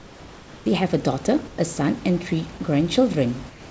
they have a daughter a son and three grandchildren